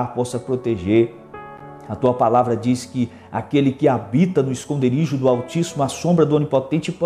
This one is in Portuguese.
possa proteger. A tua palavra diz que aquele que habita no esconderijo do Altíssimo, à sombra do Onipotente, pode